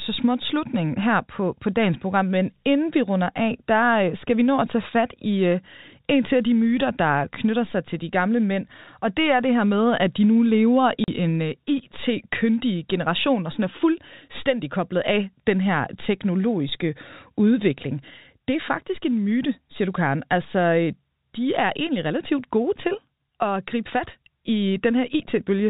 så småt slutningen her på, på dagens program, men inden vi runder af, der øh, skal vi nå at tage fat i øh, en til af de myter, der knytter sig til de gamle mænd. Og det er det her med, at de nu lever i en IT-kyndig generation, og sådan er fuldstændig koblet af den her teknologiske udvikling. Det er faktisk en myte, siger du, Karen. Altså, de er egentlig relativt gode til at gribe fat i den her IT-bølge,